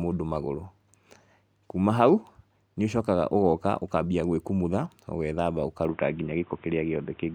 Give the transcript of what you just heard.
mũndũ magũrũ. Kuuma hau, nĩ ũcokaga ũgoka ũkambia gwĩkumutha, ũgethamba ũkaruta nginya gĩko kĩrĩa gĩothe